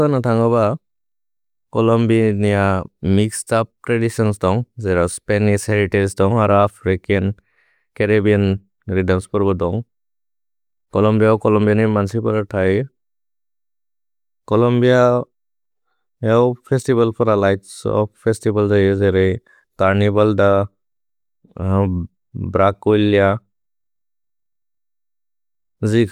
नथन्ग ब। छोलोम्बिअ नि mixed up traditions दम् जेर स्पनिश् हेरितगे दम् अरफ्रिचन्। छरिब्बेअन् र्ह्य्थ्म्स् परु दम्। छोलोम्बिअ वो चोलोम्बिअन् नि मन्सि परु थै चोलोम्बिअ एवो फेस्तिवल् पर लिघ्त्स्। एवो फेस्तिवल् जरे चर्निवल् द। भ्रचोएलिअ जिख